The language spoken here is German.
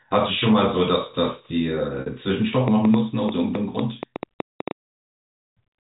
Hast du schon mal so, dass, dass die äh, Zwischenstopp machen mussten aus irgendeinem Grund?